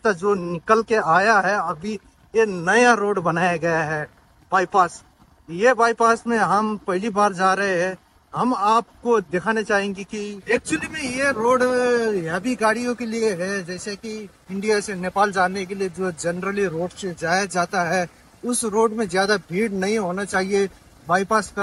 जो निकल के आया है अभी ये नया रोड बनाया गया है बाईपास ये बाईपास में हम पहली बार जा रहे हैं हम आपको दिखाने चाहेंगे कि एक्चुअली में ये रोड हैवी गाड़ियों के लिए है जैसे कि इंडिया से नेपाल जाने के लिए जो जनरली रोड से जाया जाता है उस रोड में ज़्यादा भीड़ नहीं होना चाहिए बाईपास कर